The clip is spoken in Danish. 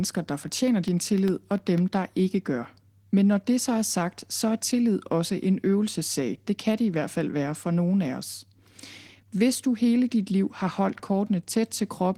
mennesker, der fortjener din tillid, og dem, der ikke gør. Men når det så er sagt, så er tillid også en øvelsessag. Det kan det i hvert fald være for nogen af os. Hvis du hele dit liv har holdt kortene tæt til kroppen